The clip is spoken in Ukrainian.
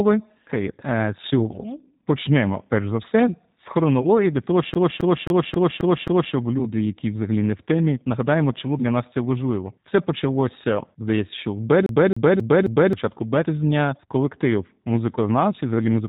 Хейт. Сього е, почнемо перш за все. З хронології для того, щоб люди, які взагалі не в темі, нагадаємо, чому для нас це важливо. Все почалося, здається, що в березні, початку березня, колектив музикознавців, взагалі